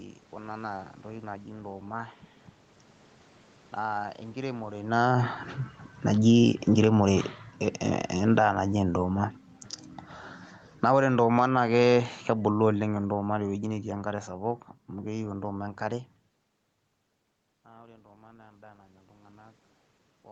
naa enkiremore entoki naji ndoma ore kuna naakeji ndoma naa ore ndoma naa kebulu ndoma te wueji netii enkare sapuk amu keyieu ndoma enkare, naa ore ndoma naa endaa nanya iltung'ana pooki